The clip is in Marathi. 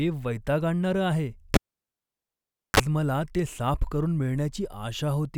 वैताग आणणारं आहे, आज मला ते साफ करून मिळण्याची आशा होती..